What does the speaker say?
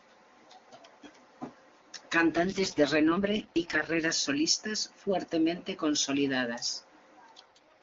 Cantantes de renombre y carreras solistas fuertemente consolidadas.